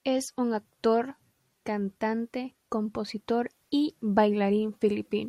Es un actor, cantante, compositor y bailarín filipino.